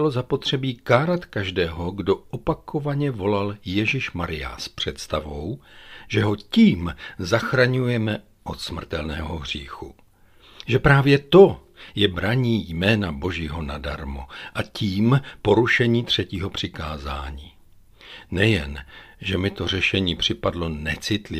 zapotřebí kárat každého, kdo opakovaně volal Ježíš Maria s představou, že ho tím zachraňujeme od smrtelného hříchu. Že právě to je braní jména Božího nadarmo a tím porušení třetího přikázání. Nejen, že mi to řešení připadlo necitlivé,